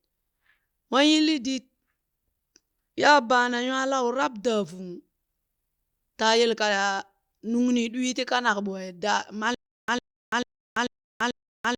Mon yilli dit yaa baana nywaa lau rab daa vung taa yelaka aa nungni ɗwii ti kanak ɓwee daa mal nyini